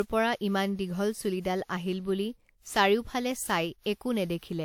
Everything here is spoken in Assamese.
কৰপৰা ইমান দীঘল চুলিডাল আহিল বুলি চাৰিওফালে চাই একো নেদেখিলে